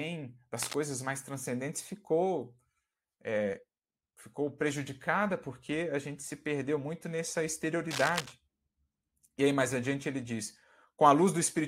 além, das coisas mais transcendentes, ficou, é, ficou prejudicada porque a gente se perdeu muito nessa exterioridade. E aí, mais adiante, ele diz: com a luz do